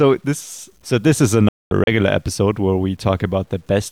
so this so this is another regular episode where we talk about the best